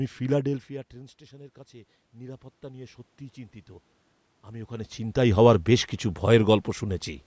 Philadelphia train স্টেশনের কাছে নিরাপত্তা নিয়ে সত্যিই চিন্তিত; আমি ওখানে ছিনতাই হওয়ার বেশ কিছু ভয়ের গল্প শুনেছি।